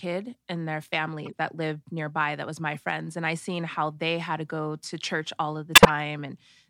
kid and their family that lived nearby that was my friends. And I seen how they had to go to church all of the time and